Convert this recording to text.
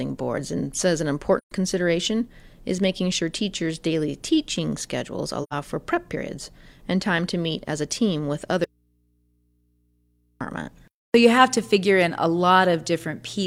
boards and says an important consideration is making sure teachers' daily teaching schedules allow for prep periods and time to meet as a team with other department. So you have to figure in a lot of different